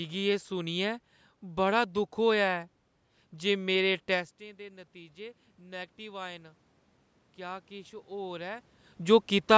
मिगी एह् सुनियै बड़ा दुख होआ ऐ जे मेरे टैस्टें दे नतीजे नैगटिव आए न। क्या किश होर ऐ जो कीता